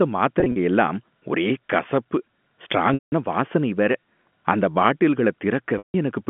மாத்திரைங்க எல்லாம் ஒரே கசப்பு, ஸ்ட்ராங்கான வாசனை வேற, அந்த பாட்டில்கள திறக்கவே எனக்குப்